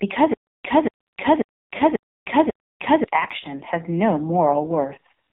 Because action has no moral worth.